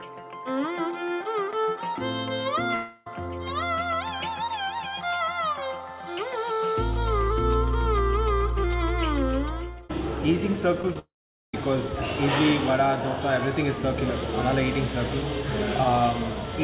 eating circles because idli, vada, dosa, everything is circular. So another eating circles. Um,